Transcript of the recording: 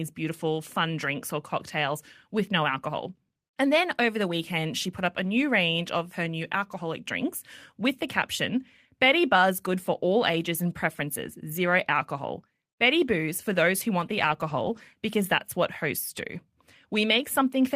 beautiful, fun drinks or cocktails with no alcohol. And then over the weekend, she put up a new range of her new alcoholic drinks with the caption Betty Buzz, good for all ages and preferences, zero alcohol. Betty Booze for those who want the alcohol, because that's what hosts do. We make something for